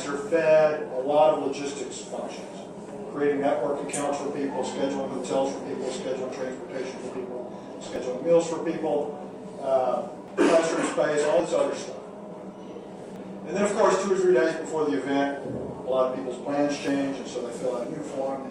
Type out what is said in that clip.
fed a lot of logistics functions, creating network accounts for people, scheduling hotels for people, scheduling transportation for people, scheduling meals for people, uh, classroom space, all this other stuff. And then, of course, two or three days before the event, a lot of people's plans change, and so they fill out a new form,